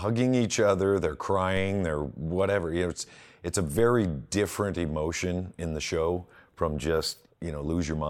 hugging each other, they're crying, they're whatever. You know, it's it's a very different emotion in the show from just, you know, lose your